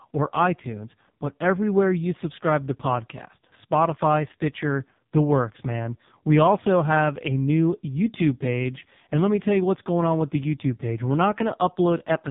or iTunes, but everywhere you subscribe to podcast: Spotify, Stitcher, the works, man. We also have a new YouTube page, and let me tell you what's going on with the YouTube page. We're not going to upload